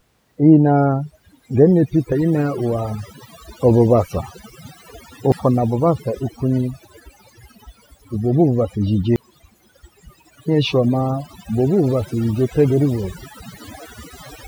iyi nɛ nge mepi tɛ imɛ iwɛ bubassa, ofwo na bubassa kwuni uvwovwu bubassa zhije, nhenshi iɛ maa uvwocwu bubassa zhije ta geri bu